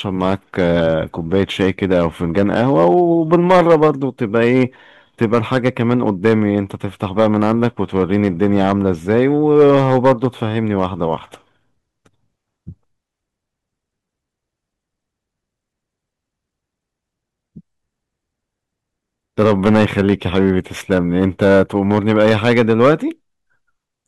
اشرب معاك آه، كوباية شاي كده او فنجان قهوة وبالمرة برضو تبقى ايه تبقى الحاجة كمان قدامي انت تفتح بقى من عندك وتوريني الدنيا عاملة ازاي وبرضه تفهمني واحدة واحدة ربنا يخليك يا حبيبي تسلم لي انت تأمرني بأي حاجة دلوقتي